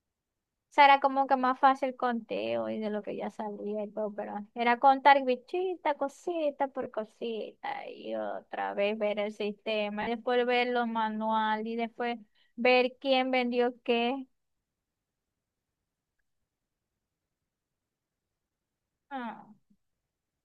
O sea, era como que más fácil conteo y de lo que ya sabía y todo, pero era contar bichita, cosita por cosita y otra vez ver el sistema y después ver los manuales y después ver quién vendió qué. Ah,